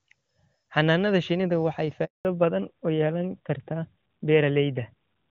Xannaanada shinnidu waxay faa'iido badan u yeelan kartaa beeralayda.